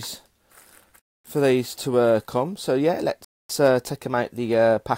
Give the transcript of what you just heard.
for these to uh, come. So yeah, let's uh, take them out the uh,